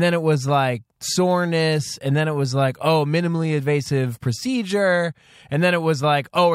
then it was like soreness and then it was like oh minimally invasive procedure and then it was like oh we're